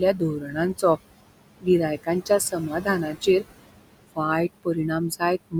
धोरणांचो गिरायकांच्या समाधानाचेर वायट परिणाम जायत